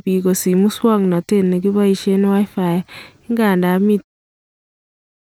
bik kosich musoknotet nekiboishen WIFI, ingandan miten kweny musoknotet